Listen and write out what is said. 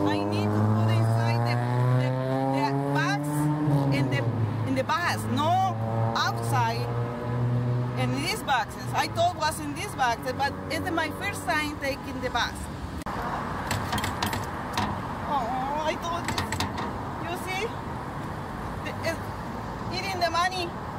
has no outside in these boxes. I thought was in these boxes, but it's my first time taking the bus. Oh, I thought.